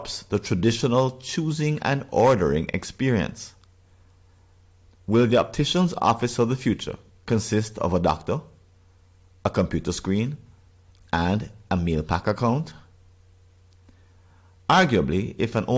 the traditional choosing and ordering experience. Will the optician's office of the future consist of a doctor, a computer screen, and a Mailpac account? Arguably, if an